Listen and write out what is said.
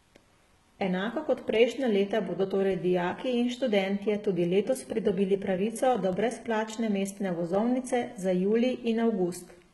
Enako kot prejšnja leta bodo torej dijaki in študentje tudi letos pridobili pravico do brezplačne mestne vozovnice za julij in avgust.